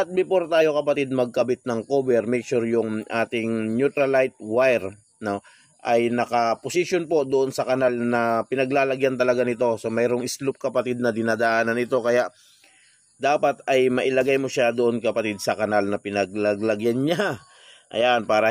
before tayo kapatid magkabit ng cover, make sure yung ating neutral light wire, no? ay naka-position po doon sa kanal na pinaglalagyan talaga nito. So mayroong slope kapatid na dinadaanan nito kaya dapat ay mailagay mo siya doon kapatid sa kanal na pinaglagyan niya. Ayan, para